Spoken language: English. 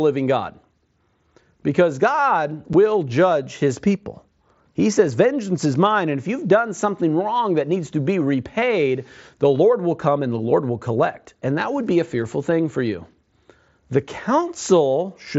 living God because God will judge his people. He says, Vengeance is mine, and if you've done something wrong that needs to be repaid, the Lord will come and the Lord will collect. And that would be a fearful thing for you. The counsel should